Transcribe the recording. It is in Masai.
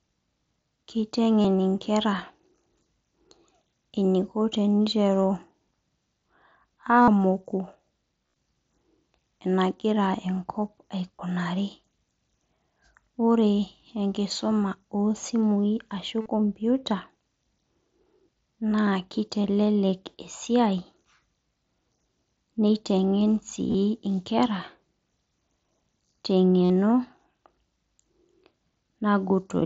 kitengen inkera eniko teneiteru amoku enagira enkop aikunari. Ore enkisuma oo simui ashu computer naa kitelelek esiai nitengen sii inkera te ngeno nagut oleng.